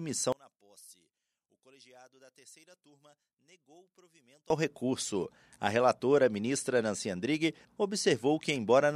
emissão na posse o colegiado da terceira turma negou o provimento ao recurso. A relatora, ministra Nancy Andrighi, observou que, embora